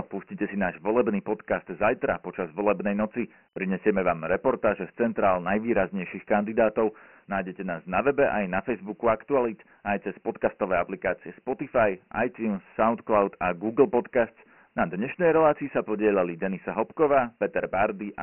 Pustite si náš volebný podcast zajtra počas volebnej noci. Prinesieme vám reportáže z centrál najvýraznejších kandidátov. Nájdete nás na webe aj na Facebooku Aktualit, aj cez podcastové aplikácie Spotify, iTunes, SoundCloud a Google Podcasts. Na dnešnej relácii sa podielali Denisa Hopkova, Peter Bardy a